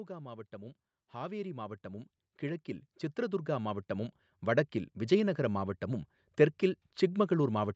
மாவட்டமும் ஹாவேரி மாவட்டமும், கிழக்கில் சித்ரதுர்கா மாவட்டமும், வடக்கில் விஜயநகர மாவட்டமும், தெற்கில் சிக்மகளூர்